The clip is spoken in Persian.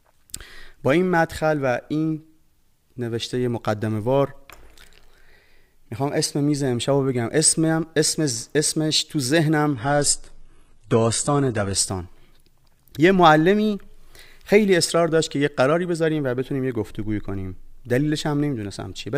با این مدخل و این نوشته مقدمه وار میخوام اسم میز امشب رو بگم اسمم اسم اسمش تو ذهنم هست داستان دوستان یه معلمی خیلی اصرار داشت که یه قراری بذاریم و بتونیم یه گفتگوی کنیم دلیلش هم نمیدونستم چی